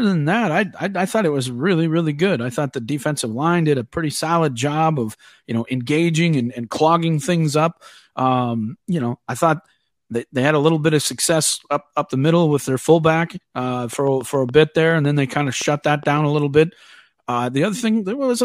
than that, I, I, I thought it was really really good. I thought the defensive line did a pretty solid job of you know engaging and, and clogging things up. Um, you know, I thought they, they had a little bit of success up up the middle with their fullback uh, for for a bit there, and then they kind of shut that down a little bit. Uh, the other thing, there wasn't